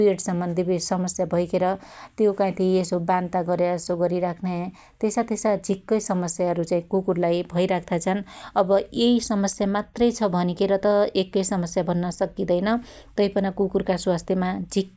पेट सम्बन्धि समस्या भैखेर त्यो काइथी यसो बान्ता गर्या जसो गरिराख्न्या त्यसा त्यसा झीक्कै झीक्कै समस्याहरु चाहि कुकुरलाई भैराख्ता छन् । अब यइ समस्या मात्रै छ भनिखेर त एक्कै समस्या भन्न सक्कीदैन तैपन कुकुरका स्वास्थ्यमा झिक्कै